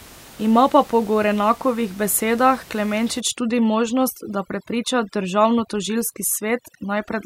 Ima pa po Gorenakovih besedah Klemenčič tudi možnost, da prepriča Državnotožilski svet, naj